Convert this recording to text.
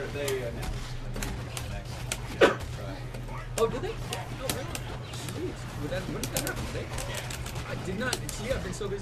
they announced. oh, did they? Oh, right Jeez. Would that, when did that happen? Today? I did not. See, yeah, I've been so busy